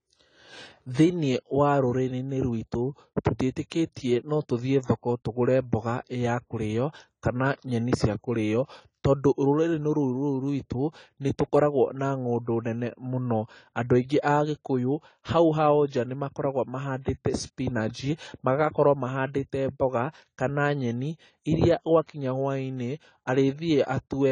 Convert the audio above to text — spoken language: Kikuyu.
Thĩ -inĩ wa rũrĩri-inĩ rwitũ tũtiĩtĩkitie no tuthiĩ thoko tũgũre mboga kana nyeni cia kũria tondũ rũrĩrĩ rũrũ rwitũ nĩtũkoragwo na ngũndũ nene mũno. Andũ aingi a agikuyu hau hao nja nĩ makoragwo mahandĩte spinanji, magakorwo mahandite mboga kana nyeni iria gwakinya hwainĩ arĩthĩ atue